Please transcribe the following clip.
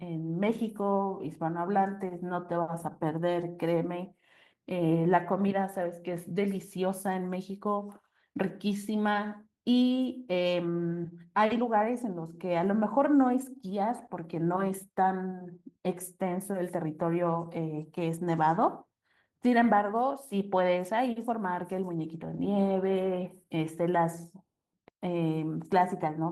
en México, hispanohablantes, no te vas a perder, créeme. Eh, la comida, sabes que es deliciosa en México, riquísima. Y em, hay lugares en los que a lo mejor no esquías porque no es tan extenso el territorio eh, que es nevado. Sin embargo, sí puedes ahí formar que el muñequito de nieve, este, las eh, clásicas, ¿no?